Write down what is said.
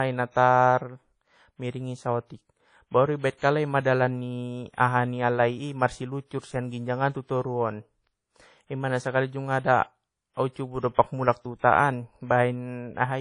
na tar miringi saotik baru i baen kalai ma dalan ni aha ni alai i marsiluncur sian ginjangan tu toru on, ima nasakali jungada au cubu dompak mulak tu uta an baen ahai